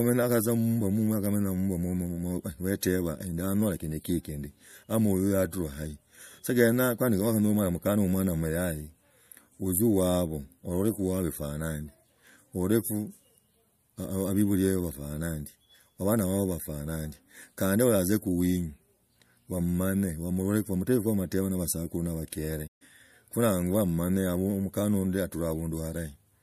muniaka munyumba mumwa, wakamenya munyumba mumwo iwe eteba ndanyalo kindi ki ikindi. Mama huyu yatskha hai. So kenyenga ka, nowakhanyola omukana noli omwana muyayi otzie wabo ololeku wa abwe ifwana mbwe, oroliki abedeli babi bafwana ndie. Abana babwebafwe bafwana ndie. Kandi batzie kuwingi vammanye bamsbleks, bamutebi amatebo, kho nangwa onyala tza gunyola